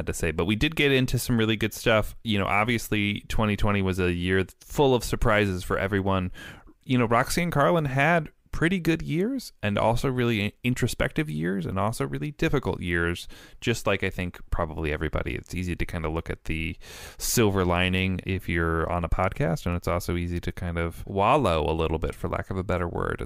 to say. But we did get into some really good stuff. You know, obviously, 2020 was a year full of surprises for everyone. You know, Roxy and Carlin had pretty good years and also really introspective years and also really difficult years, just like I think probably everybody. It's easy to kind of look at the silver lining if you're on a podcast, and it's also easy to kind of wallow a little bit, for lack of a better word.